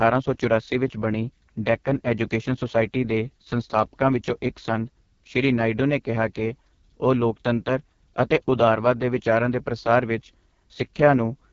ਅਠਾਰਾਂ ਸੌ ਚੁਰਾਸੀ ਵਿੱਚ ਬਣੀ ਡੈੱਕਨ ਐਜੂਕੇਸ਼ਨ ਸੋਸਾਇਟੀ ਦੇ ਸੰਸਥਾਪਕਾਂ ਵਿਚੋਂ ਇੱਕ ਸਨ, ਸ਼੍ਰੀ ਨਾਇਡੂ ਨੇ ਕਿਹਾ ਕਿ ਉਹ ਲੋਕਤੰਤਰ ਅਤੇ ਉਦਾਰਵਾਦ ਦੇ ਵਿਚਾਰਾਂ ਦੇ ਪ੍ਰਸਾਰ ਵਿੱਚ ਸਿੱਖਿਆ ਨੂੰ